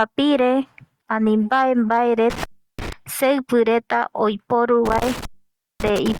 tupapire ani mbae, mbaereta tupapire, tembiporu